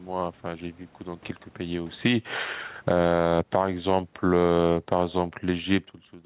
moi, enfin, j'ai vécu dans quelques pays aussi. Euh, par exemple, euh, par exemple, l'Égypte ou le